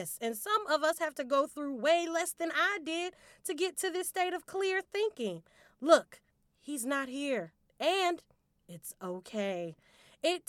and some of us have to go through way less than I did to get to this state of clear thinking. Look, he's not here, and it's okay. It